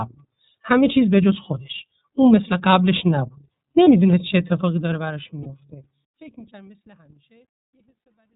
همه چیز به جز خودش اون مثل قبلش نبود نمیدونست چه اتفاقی داره براش میفته فکر میکرد مثل همیشه یه حس بد